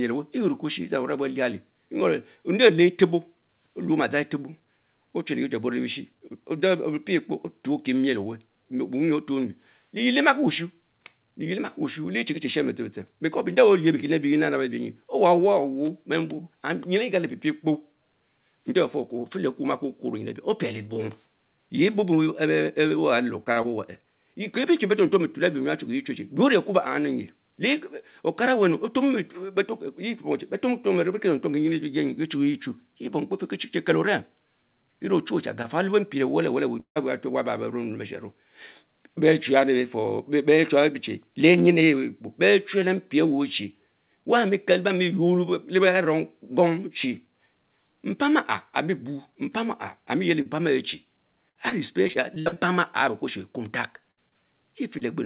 Kubushie edzanie vorangebuch eliavie nde oriele etbon one omadgan etebo ochr ochie buro letosin opiekpo otuch okie miel owen" wunyin Otuch. antea nyeh, Liyiel limakiwushu, liyiel limaki ushun, liee Shiki tshen bitsem, secourse nde on the bemyn. ebice benasnat abiemi, awawa Qown and nyin eyie Igali più pre kpo nde ofilekubo oma kuor kiwor bemyin bich apiele bog yen exoubo bob-bah ewah lee okara whwehy kie pie chie ber tuom trom betind aubee bilven betrekare chia yuorie akubo ahh, yes etumabe-him chie okara ko thom thom kenjin bechukaye kie fiki chie hel ovem, erun echume chu agafolo Lempi lewele le well anvene waba beh ruum beh tobevoh, ben toim. ts for, chia lenyi erickpo, bechn bep lempi lenyinayichi, was mie kel, wah mne ynor leh avong chie mpam aha anne oun mpain aha ani yerine arch Special lempan ahs anekuchire Ekuntaak yeh foteagbem